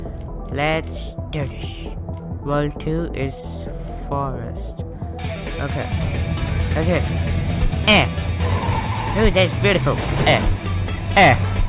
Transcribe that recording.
let's do this. World 2 is forest. Okay. That's it. Eh. Ooh, that's beautiful. Eh. Eh